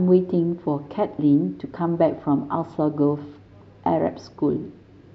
waiting for Cathleen to come back from Alsagoff Arab School